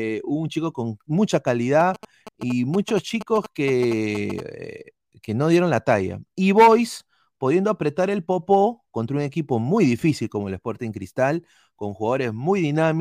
un chico con mucha calidad y muchos chicos que, eh, que no dieron la talla. Y Boys pudiendo apretar el popó contra un equipo muy difícil como el Sporting Cristal, con jugadores muy dinámicos.